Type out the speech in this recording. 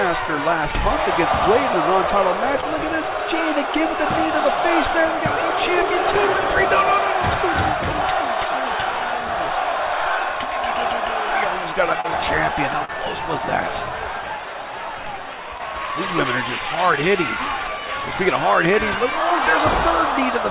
webmaster, last month against Blade in a non-title match. Look at this, Jane again with the knee to the face there. We got a new champion, two, three, no, no, no, two, two, two, two, two, two, two. We almost got a new champion. How close was that? These women are just hard-hitting. Speaking of hard-hitting, look, oh, there's a third knee to the